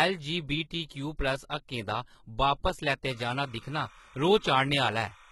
LGBTQ plus हक्कें दा बापस लैता जाना दिक्खना रोह् चाढ़ने आह्‌ला ऐ।